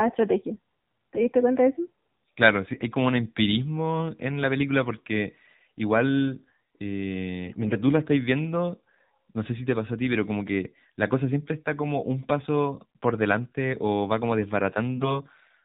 estrategia. ¿Te diste cuenta de eso? Claro, sí, hay como un empirismo en la película porque igual, eh, mientras tú la estáis viendo, no sé si te pasó a ti, pero como que la cosa siempre está como un paso por delante o va como desbaratando